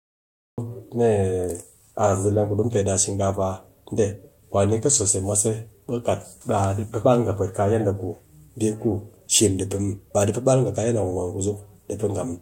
koo mee aas zileng ku di mu pet ni a shinkafa dee, kwani ki so se mwase ɓe kɨ kat ba ɗi pe ɓal nga pwet kaa mbi ku shim di pe muw. ba di pe ɓak nga kaa mbi ku gwom kuzuk ɗi pe nga muw.